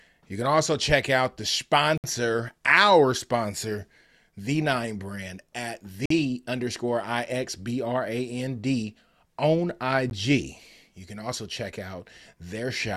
You can also check out the sponsor, our sponsor, the Nine Brand at the underscore I X B R A N D on IG. You can also check out their shop